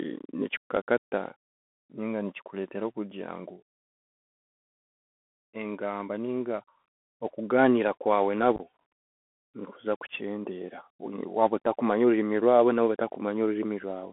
nikikukakata ninga nikikureetera kugira ngu engamba ninga okugaanira kwawe nabo nikuza kukyendera waaba otakumanya orurimi rwabo nabo batakumanya orurimi rwawe